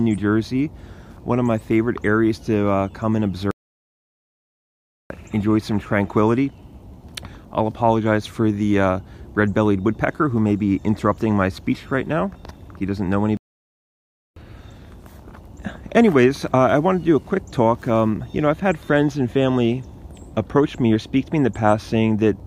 New Jersey. One of my favorite areas to uh, come and observe enjoy some tranquility. I'll apologize for the uh, red-bellied woodpecker who may be interrupting my speech right now. He doesn't know any anyways, uh, I want to do a quick talk. Um, you know, I've had friends and family approach me or speak to me in the past saying that